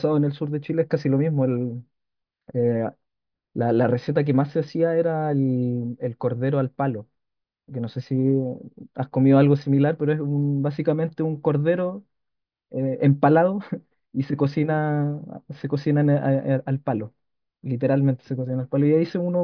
asado en el sur de Chile es casi lo mismo. El, eh, la, la receta que más se hacía era el, el cordero al palo, que no sé si has comido algo similar, pero es un- básicamente un cordero eh, empalado y se cocina, se cocinan a- a- al palo. Literalmente se cocina al palo. Y ahí se uno